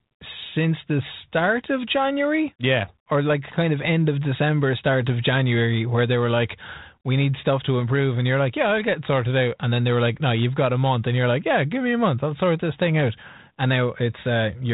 since the start of January. Yeah. Or like kind of end of December, start of January, where they were like, we need stuff to improve. And you're like, yeah, I'll get sorted out. And then they were like, no, you've got a month. And you're like, yeah, give me a month. I'll sort this thing out. And now it's uh, you're